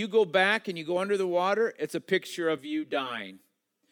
you go back and you go under the water, it's a picture of you dying.